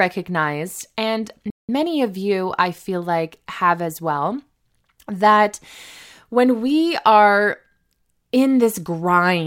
recognized, and many of you I feel like have as well, that when we are in this grind